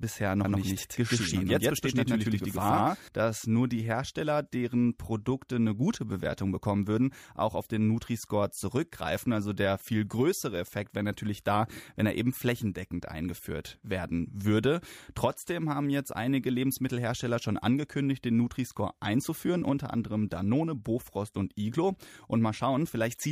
bisher noch nicht geschehen. Und jetzt besteht natürlich die Gefahr, dass nur die Hersteller, deren Produkte eine gute Bewertung bekommen würden, auch auf den Nutri-Score zurückgreifen. Also der viel größere Effekt wäre natürlich da, wenn er eben flächendeckend eingeführt werden würde. Trotzdem haben jetzt einige Lebensmittelhersteller schon angekündigt, den Nutri-Score einzuführen, unter anderem Danone, Bofrost und Igel. Uniqlo. Und mal schauen, vielleicht ziehen